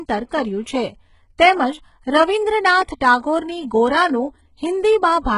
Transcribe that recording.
કર્યું છે તેમજ રવીન્દ્રનાથ ટાગોરની ગોરાનું હિન્દીમાં